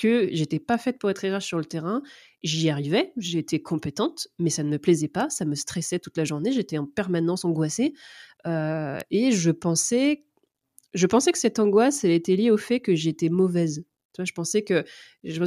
que j'étais pas faite pour être RH sur le terrain. J'y arrivais, j'étais compétente, mais ça ne me plaisait pas, ça me stressait toute la journée, j'étais en permanence angoissée euh, et je pensais, je pensais que cette angoisse elle était liée au fait que j'étais mauvaise je pensais que je